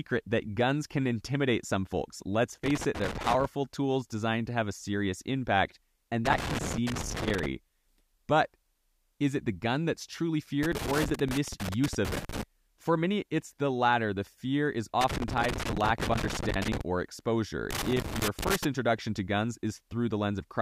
secret that guns can intimidate some folks. Let's face it, they're powerful tools designed to have a serious impact, and that can seem scary. But is it the gun that's truly feared, or is it the misuse of it? For many, it's the latter. The fear is often tied to the lack of understanding or exposure. If your first introduction to guns is through the lens of